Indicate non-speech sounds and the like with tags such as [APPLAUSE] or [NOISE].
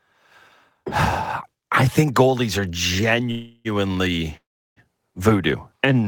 [SIGHS] I think goalies are genuinely voodoo. And